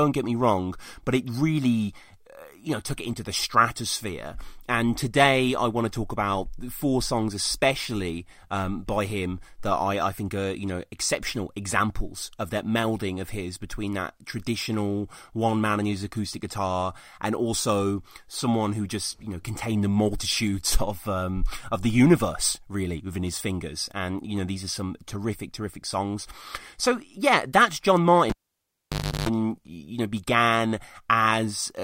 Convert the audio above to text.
don't get me wrong, but it really uh, you know took it into the stratosphere and today I want to talk about four songs, especially um, by him, that I, I think are you know exceptional examples of that melding of his between that traditional one man and his acoustic guitar, and also someone who just you know contained the multitudes of um, of the universe really within his fingers. And you know these are some terrific, terrific songs. So yeah, that's John Martyn Martyn you know began as